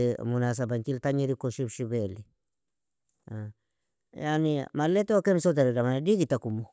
munasabanchil tagniri kon shibshibeali. Yani malle to kemso tereda mena, digita kumu.